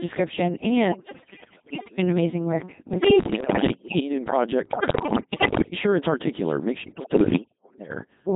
description. And he's doing amazing work with the Eden Project. Yeah, theedenproject.com. But make sure it's articular. Make sure you put the the on there. Or